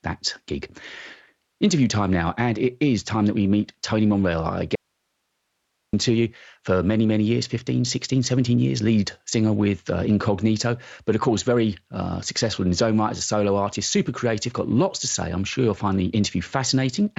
that gig. Interview time now, and it is time that we meet Tony Momrelle. I guess to you. For many, many years 15, 16, 17 years, lead singer with uh, Incognito, but of course, very uh, successful in his own right as a solo artist, super creative, got lots to say. I'm sure you'll find the interview fascinating.